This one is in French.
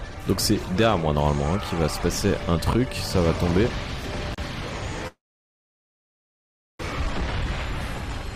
Donc c'est derrière moi normalement hein, qu'il va se passer un truc, ça va tomber.